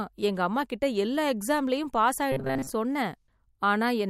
எங்க அம்மாகிட்ட எல்லா எக்ஸாம்ல பாஸ் ஆயிடுவேன் ன்னு சொன்னேன் ஆனா